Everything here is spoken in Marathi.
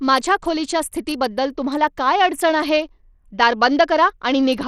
माझ्या खोलीच्या स्थितीबद्दल तुम्हाला काय अडचण आहे? दार बंद करा आणि निघा.